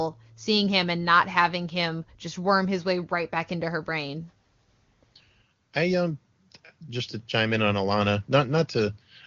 seeing him and not having him just worm his way right back into her brain. I um just to chime in on Alana, not not to